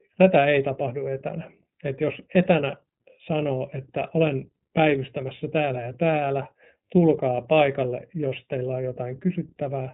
tätä ei tapahdu etänä. Et jos etänä sanoo, että olen päivystämässä täällä ja täällä, tulkaa paikalle, jos teillä on jotain kysyttävää,